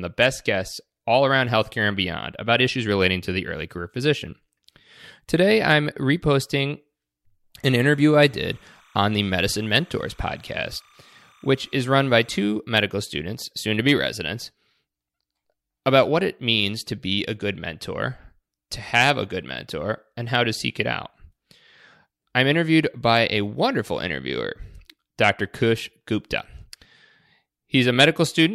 the best guests all around healthcare and beyond about issues relating to the early career physician. Today, I'm reposting an interview I did on the Medicine Mentors podcast, which is run by two medical students, soon to be residents, about what it means to be a good mentor, to have a good mentor, and how to seek it out. I'm interviewed by a wonderful interviewer, Dr. Kush Gupta. He's a medical student